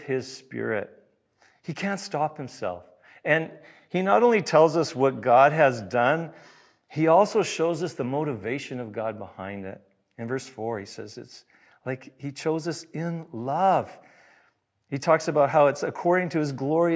his spirit. He can't stop himself. And he not only tells us what God has done, he also shows us the motivation of God behind it. In verse 4, he says it's like he chose us in love. He talks about how it's according to his glorious